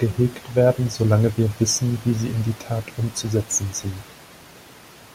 gehegt werden, solang wir wissen, wie sie in die Tat umzusetzen sind.